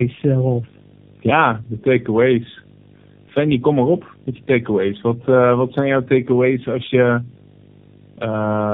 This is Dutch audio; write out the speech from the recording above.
Rolf. Ja, de takeaways. Fanny, kom erop met je takeaways. Wat, eh, wat zijn jouw takeaways als je eh,